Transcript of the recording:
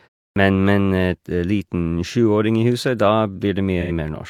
men Men et liten sjuåring i huset, da blir det mye mer norsk.